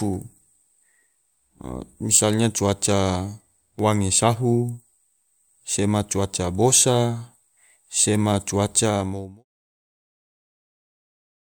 misalnya cuaca wange sahu, sema cuaca bosa, sema cuaca mou-mou, sema cuaca